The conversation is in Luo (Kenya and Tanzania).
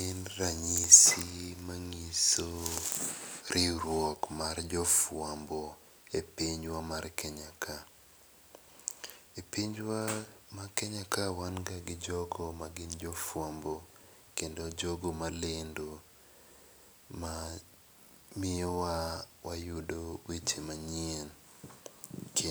en ranyisi ma ng'iso riwruok mar jo fwambo e piny wa mar Kenya ka. E piny kenya ka wan ga gi jofwambo kendo jogo ma lendo ma miyo wa wayudo weche manyien